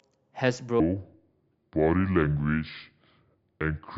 Hasbro Body Language and